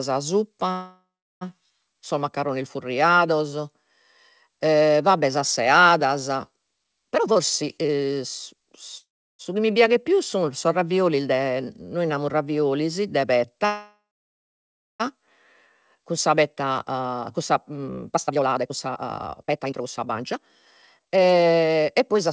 sa suppa, sos maccarrones furriados va bè sas seadas, però forsis su su chi mi piaghet pius sun sos raviolos de, nois namus raviolos de petta, cun sa petta cun sa pasta violada e cun sa petta intro cun sa bangia e poi sas